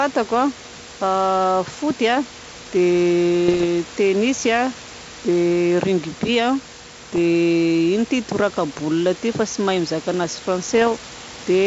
fantako a foot a, dia tennis a, dia rugby a, dia inona ty toraka baolina ity fa tsy mahay mizaka anazy français aho,